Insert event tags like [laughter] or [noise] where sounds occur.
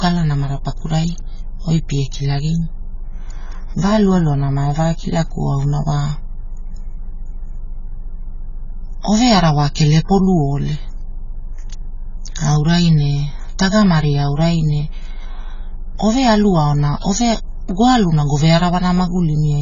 kala namara pakurai goi pie kilagimu. Vaa lualuana mae vaa kilakuo aona wa ore arawa kelepoluo ole, aurai ne tegama ria aurai ne ovealu aona, [unintelligible] goaluna gove garawana magulimi ai